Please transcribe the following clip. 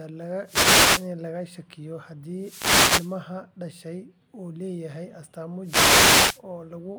laga yaabaa in laga shakiyo haddii ilmaha dhashay uu leeyahay astaamo jireed oo lagu